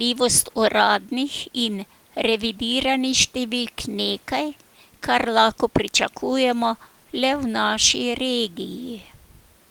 uradnih in revidiranih številk nekaj, kar lahko pričakujemo le v naši regiji?